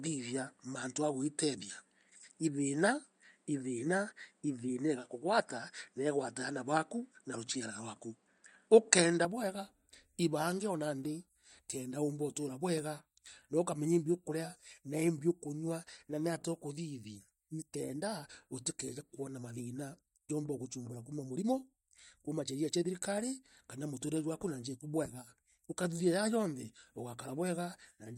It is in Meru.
kuthithia mantu ja gwitethia, i thiina. i thiina. i thiina ikakugwata, na igwate aana baku na ruciara rwaku. Ukeenda bwega, ibaange o nandi. kenda uumba utura bwega. Na ukamenya iimbi ukurea na imbi ukunywa na natia ukuthithia nikenda utikeje kwona mathina joomba uguchumbura kuuma murimo, kuuma sheria cia thirikari kana muturire jwaku na njaa eku bwega. Ukathithia jaa jonthe, ugakara bwega na nja